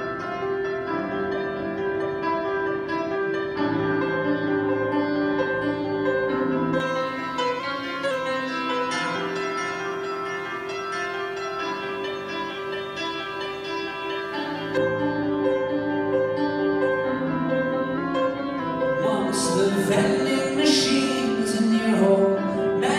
Then